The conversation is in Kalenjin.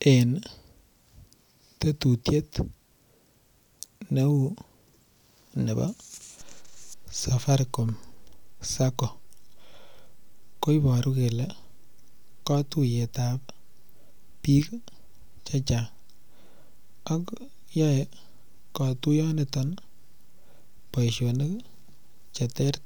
Eng tetutiet neu nebo safaricom sacco koiboru kole katuiyet ap biik che chang ak yoe katuyoniton boishonik che ter